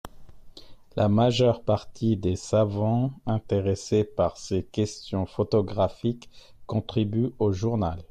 La majeure partie des savants intéressés par ces questions photographiques contribuent au journal.